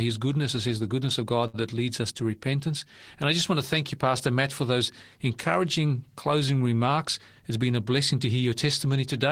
His goodness. It says the goodness of God that leads us to repentance. And I just want to thank you, Pastor Matt, for those encouraging closing remarks. It's been a blessing to hear your testimony today.